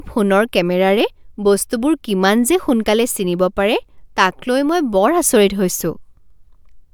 ফোনৰ কেমেৰাৰে বস্তুবোৰ কিমান যে সোনকালে চিনিব পাৰে তাক লৈ মই বৰ আচৰিত হৈছোঁ।